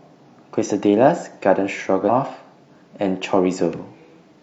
Quesadillas Garden Stroganoff and Chorizo